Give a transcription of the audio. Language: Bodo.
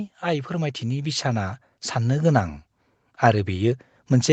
आय फोरमायथिनि बिसाना सान्नो गोनां, आरो बेयो मोनसे